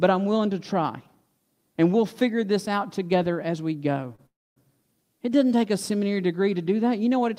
but I'm willing to try. And we'll figure this out together as we go. It doesn't take a seminary degree to do that. You know what it